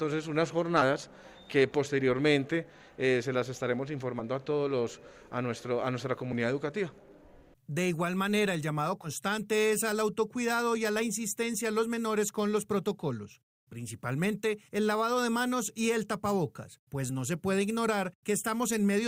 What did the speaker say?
entonces unas jornadas que posteriormente eh, se las estaremos informando a todos los, a, a nuestra comunidad educativa. De igual manera, el llamado constante es al autocuidado y a la insistencia a los menores con los protocolos principalmente el lavado de manos y el tapabocas, pues no se puede ignorar que estamos en medio